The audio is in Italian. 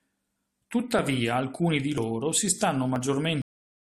Tuttavia, alcuni di loro si stanno maggiormente impegnando